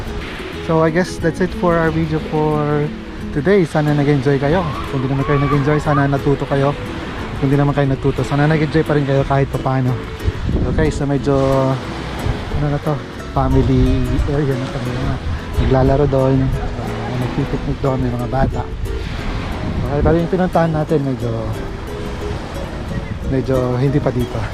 so I guess that's it for our video for today sana nag-enjoy kayo kung di naman kayo nag-enjoy, sana natuto kayo kung di naman kayo natuto, sana nag-enjoy pa rin kayo kahit pa paano okay, so medyo ano na to family area na kami naglalaro doon nagpipiknik doon may mga bata okay, bali yung pinuntahan natin medyo medyo hindi pa dito